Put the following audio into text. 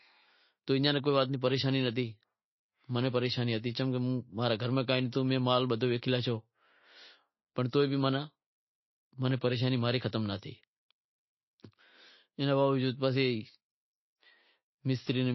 تو ایئاں ناں کے کام ری پریشانی نتھی موں نیں پریشانی ہتی چمکہ ماں رے گھر میں کائیں نتھو مال بدہو وکی لاشو، پنڑ تو ئی ماں ناں مریشانی ماں ری ختم نتھی تھیتی، مستری نیں